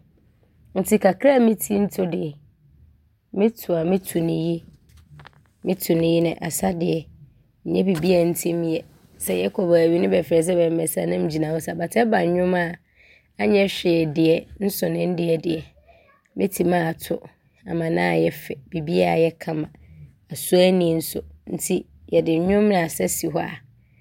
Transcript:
nti kakra a ntim to no deɛ, nto a, nto no yie ne asa deɛ, ɔnyɛ bibi a ntim yɛ. Sɛ yɛkɔ baabi ne bɛfrɛ sɛ bɛmmɛsa a, ne ngyina hɔ saa nanso ɔba nnwom a, anyɛ hwee deɛ nso ne ndeɛ deɛ, mɛtim aato ama no aayɛ fɛ ne bibiaa aayɛ kama aasɔ ani nso nti bɛde nnwom ne asa si hɔ a,